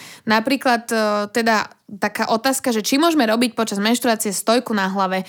Napríklad eh, teda taká otázka, že či môžeme robiť počas menštruácie stojku na hlave